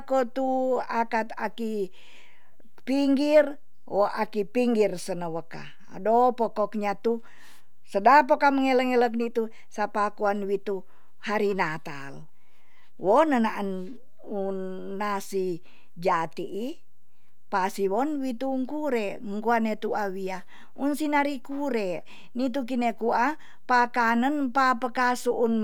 lako tu akar aki pinggir, wo aki pinggir seneweka. ado pokoknya tu sedap poka mengele ngelek ni tu sapakoan witu hari natal. wo nena an won nasi ja ti pa siwon wi tum kure mengkuan tu'a wia un sinari kure, ni tu kine kua pakanen pa pekasu un